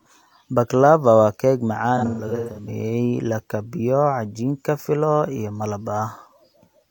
Baklava waa keeg macaan oo laga sameeyay lakabyo cajiinka filo iyo malab ah.